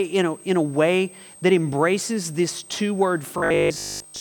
in a, in a way that embraces this two word phrase,